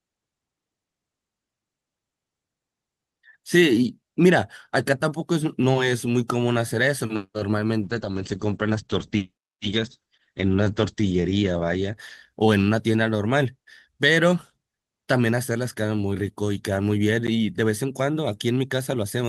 Sí, y mira, acá tampoco es, no es muy común hacer eso. no- Normalmente también se compran las tortillas en una tortillería, vaya, o en una tienda normal. Pero También hacerlas quedan muy rico y quedan muy bien y de vez en cuando aquí en mi casa lo hacemos,